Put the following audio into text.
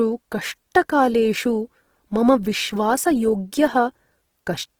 कष्टकालेषु मम विश्वासयोग्यः